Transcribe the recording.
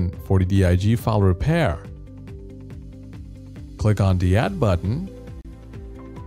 4DDiG file repair. Click on the Add button